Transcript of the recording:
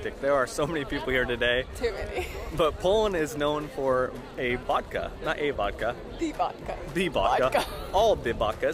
hectic. There are so many people here today. Too many. but Poland is known for a vodka, not a vodka. The vodka. The vodka. vodka. All the vodkas.